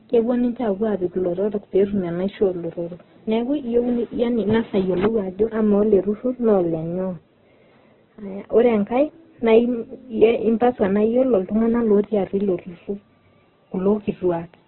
Kepuo ninche apuo apik ilotorok pee etum ilotorok. Neeku iyou yaani ing'as ayolou ajo amaa ele turur naa olenyoo. Ore enkar naa impasa naa iyolo iltung'ana ooti atua ilo turur. Kulo kituak.